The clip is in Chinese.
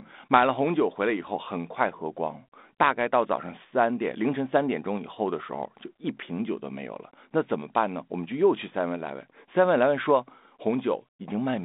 买了红酒回来以后，很快喝光，大概到早上三点，凌晨三点钟以后的时候，就一瓶酒都没有了，那怎么办呢？我们就又去 Seven Eleven，Seven Eleven 说红酒已经卖